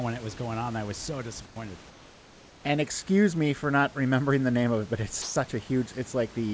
when it was going on. I was so disappointed. And excuse me for not remembering the name of it, but it's such a huge. It's like the